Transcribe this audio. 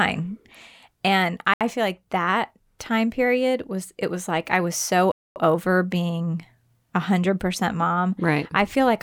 fine. And I feel like that time period was, it was like I was so over being 100% mom. Right. I feel like